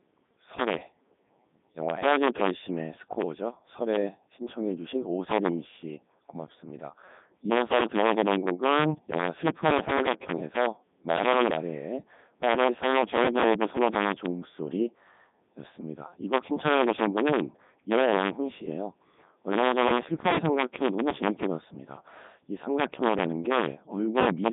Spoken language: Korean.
설에 영화 헤어질 결심의 스코어죠. 설에 신청해 주신 오세린 씨 고맙습니다. 이어서 들려드린 곡은 영화 슬픔의 삼각형에서 마랭마레의 파리 성 주누비에브 성당의 종소리였습니다. 이 곡 신청해 주신 분은 임영훈 씨예요. 얼마 전에 슬픔의 삼각형 너무 재밌게 봤습니다. 이 삼각형이라는 게 얼굴